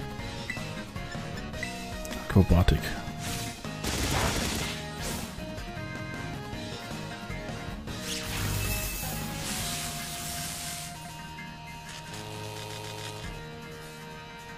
Akrobatik.